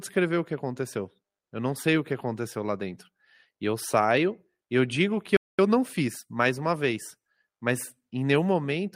descrever o que aconteceu. Eu não sei o que aconteceu lá dentro. E eu saio, eu digo que eu não fiz, mais uma vez. Mas em nenhum momento